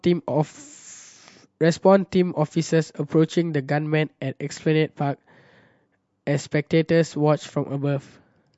team of response team officers approaching the gunman at Esplanade Park as spectators watch from above